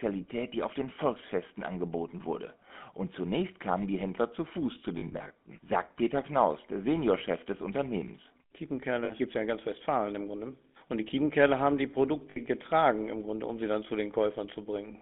Spezialität, die auf den Volksfesten angeboten wurde. Und zunächst kamen die Händler zu Fuß zu den Märkten, sagt Peter Knaust, Seniorchef des Unternehmens. Kiepenkerle gibt es ja in ganz Westfalen im Grunde. Und die Kiebenkerle haben die Produkte getragen im Grunde, um sie dann zu den Käufern zu bringen.